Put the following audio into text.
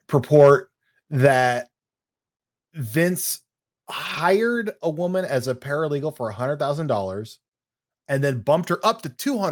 purport that Vince hired a woman as a paralegal for a hundred thousand dollars and then bumped her up to two hundred